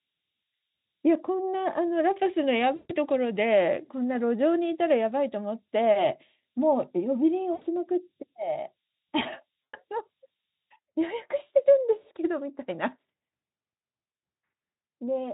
いや、こんな、あの、ラパスのやところで、こんな路上にいたらやばいと思って、もう呼び鈴しまくって、予約してるんですけど、みたいな。で、